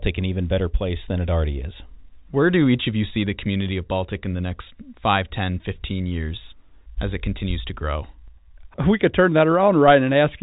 an even better place than it already is. Where do each of you see the community of Baltic in the next 5, 10, 15 years as it continues to grow? we could turn that around, Ryan, and ask